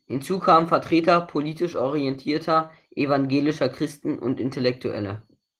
Hinzu kamen Vertreter politisch orientierter evangelischer Christen und Intellektuelle.